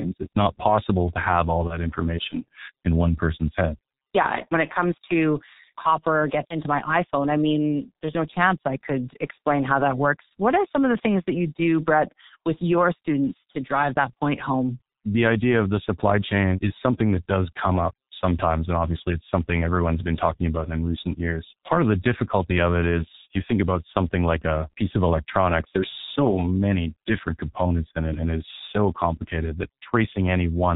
It's not possible to have all that information in one person's head yeah, when it comes to copper gets into my iPhone, I mean, there's no chance I could explain how that works. What are some of the things that you do, Brett, with your students to drive that point home? the idea of the supply chain is something that does come up sometimes. And obviously, it's something everyone's been talking about in recent years. Part of the difficulty of it is you think about something like a piece of electronics, there's so many different components in it, and it is so complicated that tracing any one